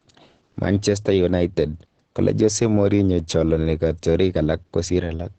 Manchester United: Kale Jose Mourinho chalani katyarik alage kosir alak